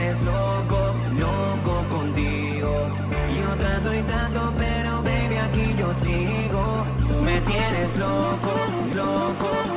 loco, loco contigo. Yo trato y trato, pero baby aquí yo sigo tienes loco, loco.